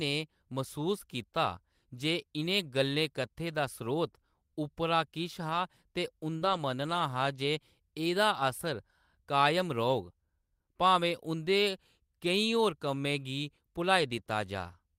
ने मसूस कीता जे इʼनें गल्लें-कत्थें दा स्रोत उप्परा किश हा ते उंʼदा मन्नना ​​​​हा जे एह्‌‌‌दा असर कायम रौह्‌‌‌ग, भामें उंʼदे केईं होर कम्में गी भुलाई दित्ता जाऽ।